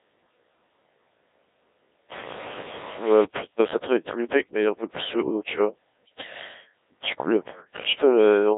Ouais, plus de passe à travailler tous les pecs, mais un peu plus le haut, tu vois. Du coup, là, je sais pas, là, on